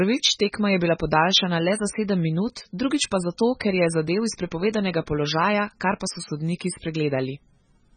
Prvič, tekma je bila podaljšana le za sedem minut, drugič pa zato, ker je zadel iz prepovedanega položaja, kar pa so sodniki spregledali.